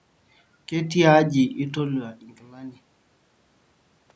ketiaji itolua nkilani?